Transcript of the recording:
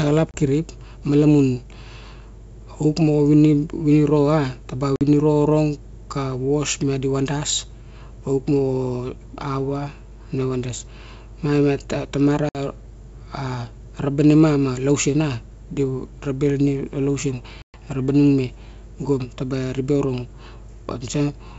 naxalep kirip malamun uk mono viniroa taba viniro orong ka vos madi ra a rebena ma lausen di reena lausen ra ba nung me gom taba ribe orong?